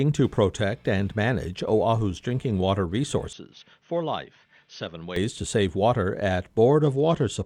to protect and manage Oahu's drinking water resources for life. Seven ways to save water at